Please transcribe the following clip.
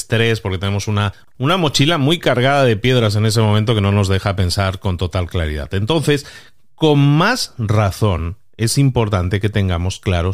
estrés, porque tenemos una, una mochila muy cargada de piedras en ese momento que no nos deja pensar con total claridad. Entonces, con más razón, es importante que tengamos claros